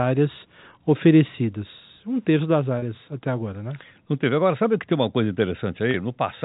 áreas oferecidas. Um terço das áreas até agora, né? Não teve. Agora, sabe que tem uma coisa interessante aí? No passado,